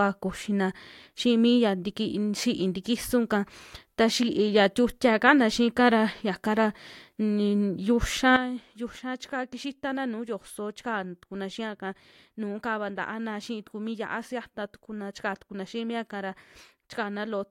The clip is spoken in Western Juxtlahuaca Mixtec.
kuxina xii mi ya tiki xii tikisu'ka, ta xi'í ya tiutia kana xiika ra, yaka ra nii yuxa, yuxa chika xitana nuu yoso chika tukuna xiaka nuu kava ntaana xii tuku mi yia'a, suyata tukuna chika tukuna xii miaka ra, chikana loo